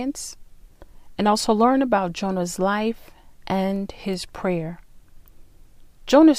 and also learn about Jonah's life and his prayer. Jonah's